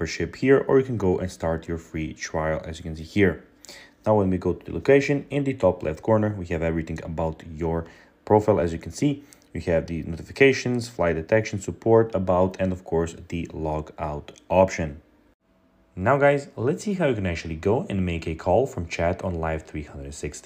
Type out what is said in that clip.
membership here, or you can go and start your free trial as you can see here. Now, when we go to the location in the top left corner, we have everything about your profile as you can see we have the notifications, flight detection support, about, and of course the logout option. Now guys, let's see how you can actually go and make a call from chat on Life360